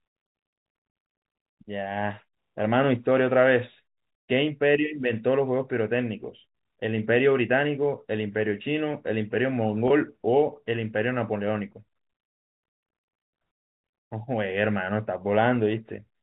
Ya. Hermano, historia otra vez. ¿Qué imperio inventó los juegos pirotécnicos? ¿El imperio británico, el imperio chino, el imperio mongol o el imperio napoleónico? No juegue, hermano, estás volando, ¿viste?